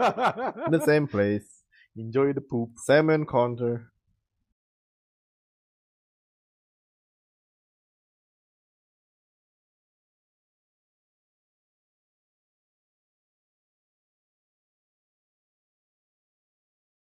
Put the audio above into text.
in the same place. Enjoy the poop. Same counter.